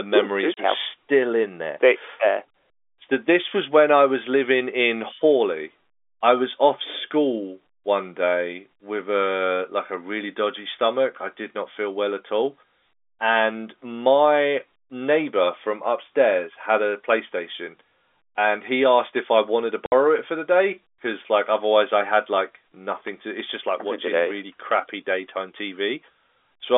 memories that's still in there. It's there. So this was when I was living in Hawley. I was off school one day with a like a really dodgy stomach. I did not feel well at all. And my neighbor from upstairs had a PlayStation and he asked if I wanted to borrow it for the day because like otherwise I had like nothing to it's just like watching really crappy daytime TV. So I